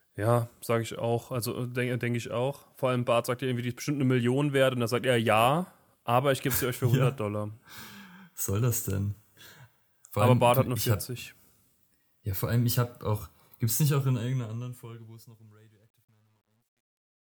Ja, sage ich auch. Also denke denk ich auch. Vor allem Bart sagt ja irgendwie, die ist bestimmt eine Million wert. Und da sagt er, ja, aber ich gebe sie euch für 100 ja. Dollar. Was soll das denn? Vor aber allem, Bart hat nur 40. Hab, ja, vor allem, ich habe auch, gibt es nicht auch in irgendeiner anderen Folge, wo es noch um Radioactive Man Nummer 1 geht und war das dann nicht ein